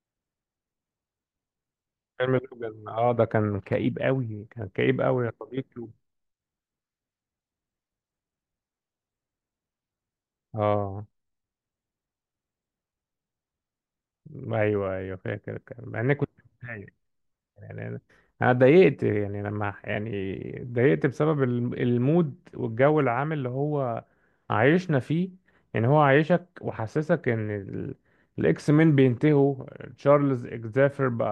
فيلم لوجان اه ده كان كئيب قوي كان كئيب قوي يا صديقي اه ايوه ايوه فاكر كان مع اني كنت متضايق. يعني انا أنا اتضايقت يعني لما يعني اتضايقت بسبب الم- المود والجو العام اللي هو عايشنا فيه يعني هو عايشك وحسسك ان ال... الاكس مين بينتهوا تشارلز اكزافير